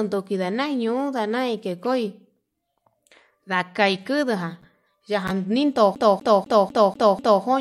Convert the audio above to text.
nduki nañan ñon uu ndanai ke koi ndakai kudujan yandido